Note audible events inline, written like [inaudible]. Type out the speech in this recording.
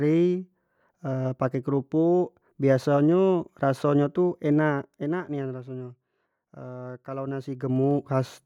teri [hesitation] pake kerupuk biaso nyo raso nyo tu enak, enak nian raso nyo [hesitation] kalau nasi gemuk khas